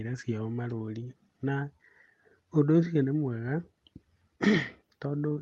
ciao marũri, na ũndũ ũcio nĩ mwega tondũ